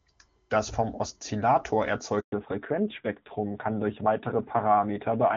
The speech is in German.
Das vom Oszillator erzeugte Frequenzspektrum kann durch weitere Parameter